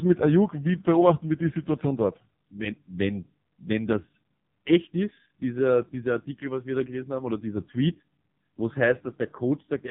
mit Ayuk? Wie beobachten wir die Situation dort? Wenn, wenn, wenn das echt ist, dieser, dieser Artikel, was wir da gelesen haben, oder dieser Tweet, wo es heißt, dass der Coach sagt,